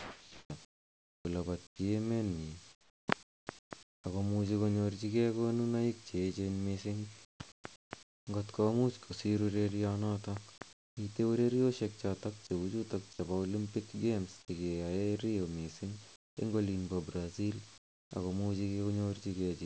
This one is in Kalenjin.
chitoo kolabaatyi emeenyiin ako imuche konyoorjigei konuunaik che eecheen missing, ngoot komuuch kosiir urerian notoon miten ureriosiek chotoon chebo [Olympics games] chekeyaen Rio missing en olimpoo [Brazil] agomuchii koinyorjigei